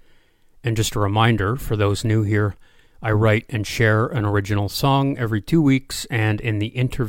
And just a reminder for those new here I write and share an original song every two weeks, and in the